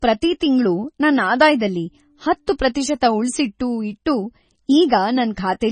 ಪ್ರತೀ ತಿಂಗ್ಳು ನನ್ ಆದಾಯದಲ್ಲಿ ೧೦% ಉಳ್ಸಿಟ್ಟೂ ಇಟ್ಟೂ ಈಗ ನನ್ ಖಾತೆಲಿ